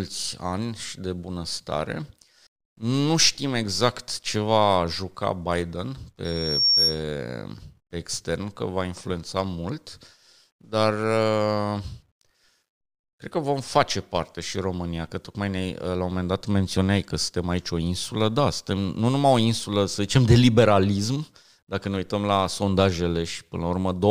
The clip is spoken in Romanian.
mulți ani și de bunăstare. Nu știm exact ce va juca Biden pe, pe, extern, că va influența mult, dar uh, cred că vom face parte și România, că tocmai ne, uh, la un moment dat menționai că suntem aici o insulă. Da, suntem nu numai o insulă, să zicem, de liberalism, dacă ne uităm la sondajele și până la urmă două